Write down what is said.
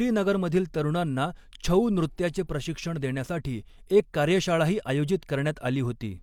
श्रीनगरमधील तरुणांना छऊ नृत्याचे प्रशिक्षण देण्यासाठी एक कार्यशाळाही आयोजित करण्यात आली होती.